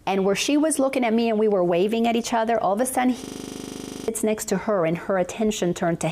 And where she was looking at me and we were waving at each other, all of a sudden he sits next to her, and her attention turned to